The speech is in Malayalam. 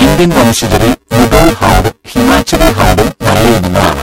ഇന്ത്യൻ വംശജരിൽ മുധോൽ ഹൗഡ് ഹിമാചലീ ഹൗഡും നല്ല ഇനങ്ങളാണ്.